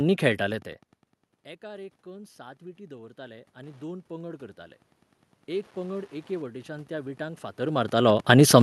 खेळटाले ते. एकार एक कन्न सात विटी दवरताले आनी दोन पंगड करताले. एक पंगड एकेवटेच्यान त्या विटांक फातर मारतालो आनी